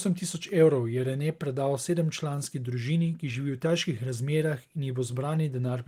Osem tisoč evrov je Rene predal sedemčlanski družini, ki živi v težkih razmerah in ji bo zbrani denar